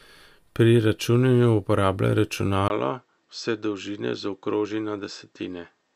Pri računanju uporabljaj računalo, vse dolžine zaokroži na desetine.